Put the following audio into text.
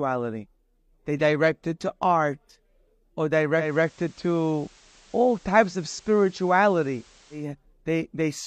spirituality. They direct it to art or direct it to all types of spirituality. They, they, they